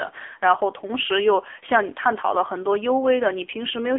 的，然后同时又向你探讨了很多幽微的、你平时没有